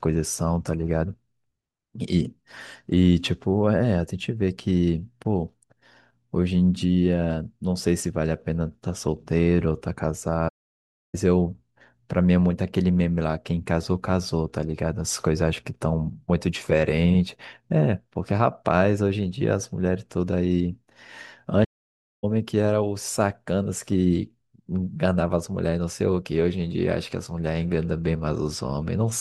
coisas são, tá ligado? E, e tipo, é, a gente vê que, pô, hoje em dia, não sei se vale a pena estar solteiro ou tá casado, mas eu, pra mim é muito aquele meme lá, quem casou, casou, tá ligado? As coisas acho que estão muito diferentes. É, porque rapaz, hoje em dia as mulheres todas aí. Antes homem que era o sacanas que enganava as mulheres, não sei o que. Hoje em dia acho que as mulheres enganam bem mais os homens, não